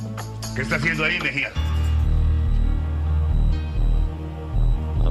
¿Qué está haciendo ahí, Mejía? A